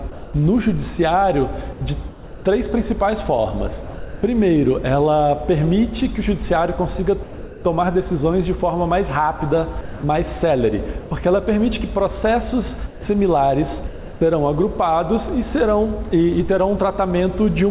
no judiciário de três principais formas. Primeiro, ela permite que o judiciário consiga tomar decisões de forma mais rápida, mais célere, porque ela permite que processos similares serão agrupados e, serão, e, e terão um tratamento de